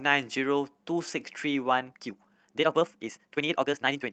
nine zero two six three one Q date of birth is twenty eight August nineteen